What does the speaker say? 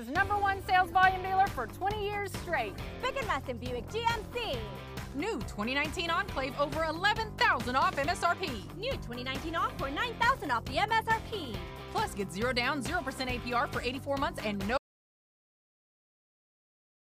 number one sales volume dealer for 20 years straight. Beck and Masten Buick GMC. New 2019 Enclave over 11,000 off MSRP. New 2019 Encore 9,000 off the MSRP. Plus, get zero down, 0% APR for 84 months and no